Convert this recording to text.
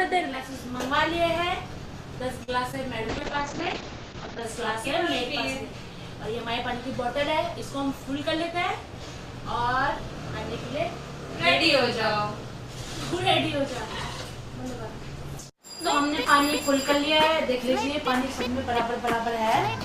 देर glasses मंगवा लिए हैं दस ग्लास है मैडम के पास में और दस ग्लास है मेरे पास में और ये हमारे पानी की बॉटल है इसको हम फुल कर लेते हैं और खाने के लिए रेडी हो जाओ रेडी हो जाओ तो हमने पानी फुल कर लिया है देख लीजिए पानी सब में बराबर बराबर है